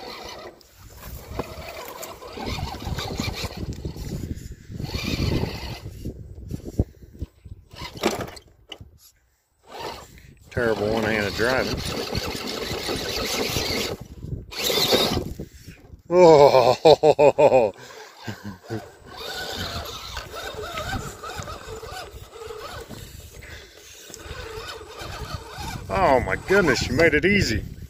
terrible one-handed driving. Oh. oh my goodness, you made it easy.